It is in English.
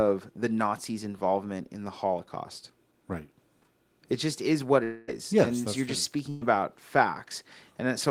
of the Nazis' involvement in the Holocaust. Right. It just is what is. Yes, and you're just speaking about facts. And so a